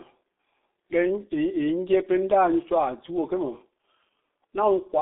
deh 'on 'ye-a' 'de 'on 'da nyorsoa :a zio' eh-: 'dhu, 'an mu :koan: